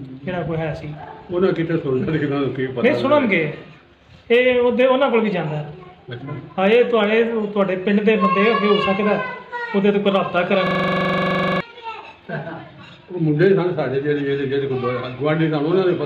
ਜਿਹੜਾ ਕੋਈ ਹੈ ਸੀ ਉਹਨਾਂ ਕਿਤੇ ਸੁਣਦੇ ਕਿ ਨਾ ਕੀ ਪਤਾ ਨਹੀਂ ਸੁਣਨਗੇ ਇਹ ਉਹਦੇ ਉਹਨਾਂ ਕੋਲ ਵੀ ਜਾਂਦਾ ਹਾਂ ਇਹ ਤੁਹਾਡੇ ਤੁਹਾਡੇ ਪਿੰਡ ਦੇ ਬੰਦੇ ਹੋ ਸਕਦਾ ਉਹਦੇ ਤੋਂ ਕੋਈ ਰابطਾ ਕਰਾਣਾ ਮੁੰਡੇ ਸਨ ਸਾਡੇ ਜਿਹੜੇ ਜਿਹੜੇ ਜਿਹੜੇ ਕੋਈ ਗਵਾਂਢੀ ਸਨ ਉਹਨਾਂ ਨੇ